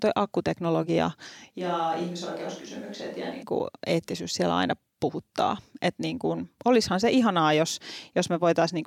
toi akkuteknologia ja ihmisoikeuskysymykset ja niinku eettisyys siellä aina – puhuttaa. että niin kuin, olisihan se ihanaa, jos, jos me voitaisiin niin